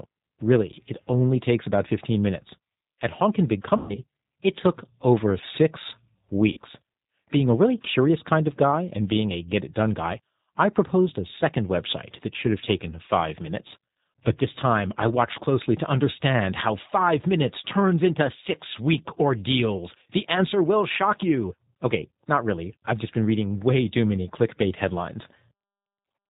really, it only takes about 15 minutes. At Honkin Big Company, it took over six weeks. Being a really curious kind of guy and being a get it done guy, I proposed a second website that should have taken five minutes. But this time I watched closely to understand how five minutes turns into six week ordeals. The answer will shock you. Okay, not really. I've just been reading way too many clickbait headlines.